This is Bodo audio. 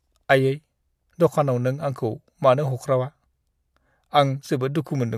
आयै! दखानाव नों आंखौ मानो हख्रावा, आं जोबोद दुखु